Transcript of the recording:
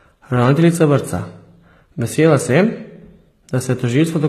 Ravnateljica vrtca: 'Vesela sem, da se je tožilstvo